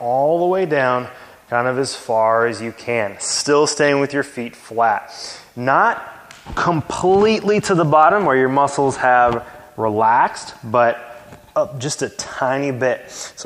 all the way down kind of as far as you can, still staying with your feet flat. Not completely to the bottom where your muscles have relaxed, but up just a tiny bit. So